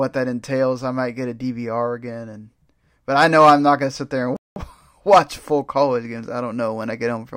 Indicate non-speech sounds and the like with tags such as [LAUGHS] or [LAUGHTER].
what that entails. I might get a DVR again, and but I know I'm not gonna sit there and [LAUGHS] watch full college games. I don't know when I get home from